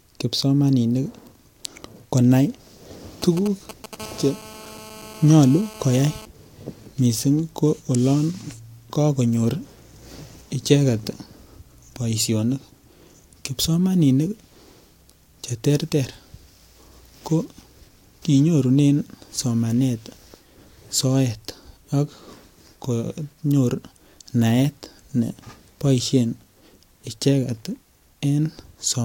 kipsomaninik konai tuguk chenyolu koyai missing ko olon kakonyor icheket boisionik kipsomaninik cheterter ko kinyorunen somanet soet akonyor naet neboisien icheket en